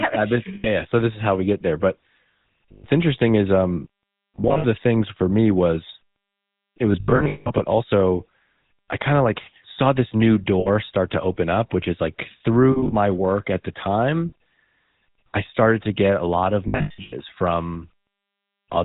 I uh, this yeah yeah so this is how we get there but What's interesting is um, one of the things for me was it was burning out, but also I kind of like saw this new door start to open up, which is like through my work at the time, I started to get a lot of messages from